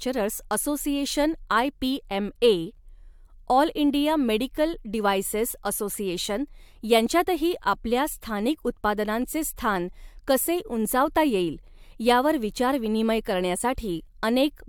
association I P M A, All India Medical Devices Association यांच्यातही आपल्या स्थानिक उत्पादनांचे स्थान कसे उंचावता येईल यावर विचार विनिमय करण्यासाठी अनेक